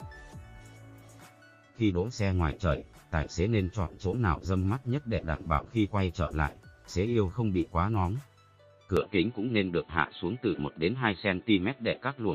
Khi đỗ xe ngoài trời, tài xế nên chọn chỗ nào dâm mắt nhất để đảm bảo khi quay trở lại, xế yêu không bị quá nóng. Cửa kính cũng nên được hạ xuống từ 1 đến 2 cm để các luồng